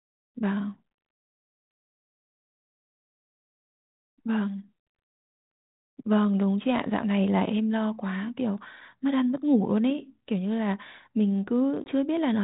Vâng. vâng. Vâng đúng chị ạ Dạo này là em lo quá kiểu mất ăn mất ngủ luôn ấy Kiểu như là mình cứ chưa biết là nó